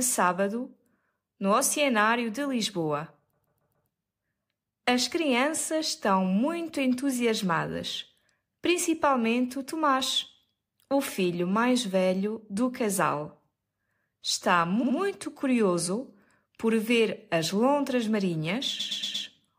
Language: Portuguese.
sábado no Oceanário de Lisboa. As crianças estão muito entusiasmadas, principalmente o Tomás, o filho mais velho do casal. Está muito curioso por ver as lontras marinhas,